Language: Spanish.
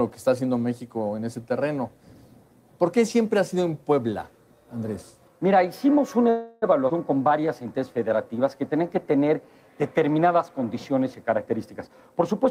que está haciendo México en ese terreno. ¿Por qué siempre ha sido en Puebla, Andrés? Mira, hicimos una evaluación con varias entes federativas que tienen que tener determinadas condiciones y características. Por supuesto,